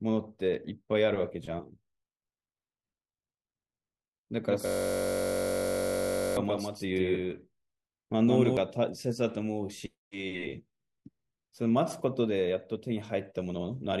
ものっていっぱいあるわけじゃん。だからそを待つっていう、まあ、能力が大切だと思うし、その待つことでやっと手に入ったもののあ